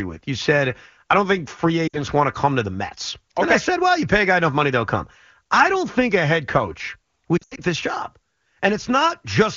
with. You said, I don't think free agents want to come to the Mets. Okay. And I said, well, you pay a guy enough money, they'll come. I don't think a head coach would take this job. And it's not just